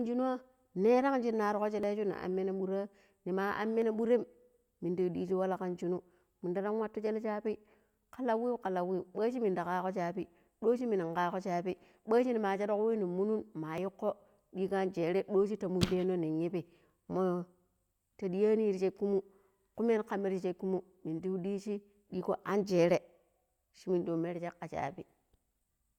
shinua nema shina argoo shelle shu ni an meno ɓura nima an mero ɓuraim munda yu ɗiiji walla kan shinu mundara watta shella shabbi ka lawiu ka lawiu ɓaji minda ƙakko shabi ɗojji munu ƙakko shabi ɓajji nima shago wai nin munun ma yiƙƙo ɗigo anjere ɗojji ta munde no nin yeebi mo ta ɗiani ti shekki mu kumer kam ti shekki mu mun da yu ɗiiji, ɗiigo angeere shu munda yun merje ka shabi